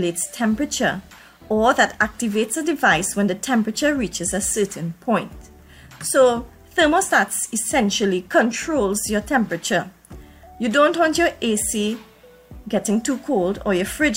temperature or that activates a device when the temperature reaches a certain point. So thermostats essentially controls your temperature. You don't want your AC getting too cold or your fridge